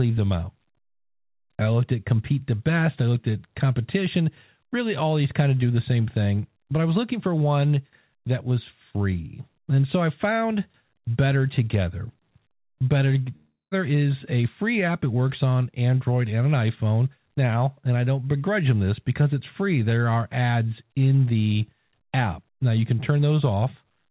leave them out. I looked at compete the best. I looked at competition. Really, all these kind of do the same thing. But I was looking for one that was free. And so I found Better Together. Better is a free app. It works on Android and an iPhone now, and I don't begrudge them this because it's free. There are ads in the app. Now you can turn those off.